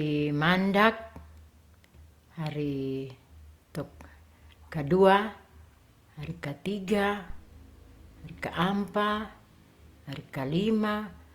mandag, hari kadua, hari katiga, hari ka ampa, hari ka lima,